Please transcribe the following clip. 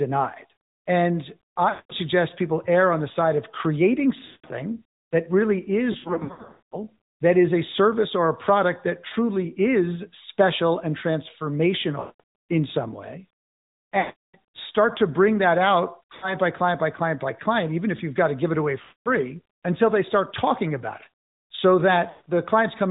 denied. And I suggest people err on the side of creating something that really is remarkable that is a service or a product that truly is special and transformational in some way, start to bring that out client by client by client by client, even if you've got to give it away for free, until they start talking about it so that the clients come